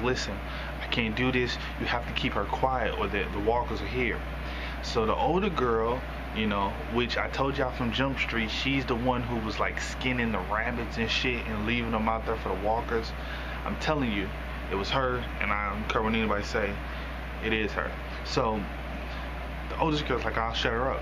listen, I can't do this. You have to keep her quiet or the, the walkers are here. So the older girl you know, which I told y'all from Jump Street, she's the one who was like skinning the rabbits and shit and leaving them out there for the walkers. I'm telling you, it was her, and I'm what anybody say it is her. So the oldest girl's like, I'll shut her up.